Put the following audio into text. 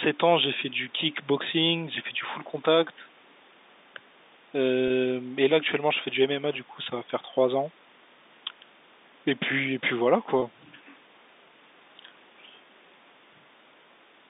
7 ans, j'ai fait du kickboxing, j'ai fait du full contact. Euh, et là, actuellement, je fais du MMA, du coup, ça va faire 3 ans. Et puis, et puis voilà, quoi.